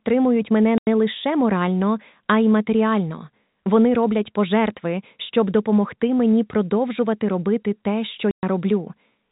підтримують мене не лише морально, а й матеріально. Вони роблять пожертви, щоб допомогти мені продовжувати робити те, що я роблю.